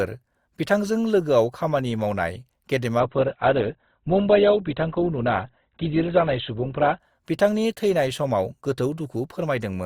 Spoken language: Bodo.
बिथांजों लोगोआव खामानि मावनाय गेदेमाफोर आरो मुम्बाइआव बिथांखौ नुना गिदिर जानाय सुबुंफ्रा बिथांनि थैनाय समाव गोथौ दुखु फोरमायदोंमोन।